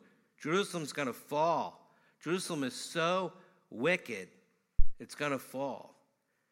Jerusalem's going to fall. Jerusalem is so wicked, it's going to fall.